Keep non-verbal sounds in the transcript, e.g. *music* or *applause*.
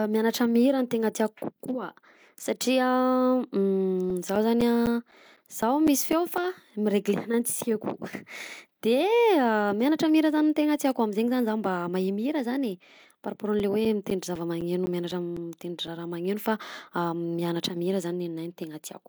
mihira tena tiàko kokoa satria *hesitation* zaho zany a zaho misy feo fa miregle ananjy sy aiko *laughs* de *hesitation* mianatra mihira zany tena tiàko amizegny zany zah mba mahay mihira zany e par raport aminy le hoe mitendry zavamagneno mianatra mitendry za- raha magneno fa mianatra mihira zany nignahy tena tiako.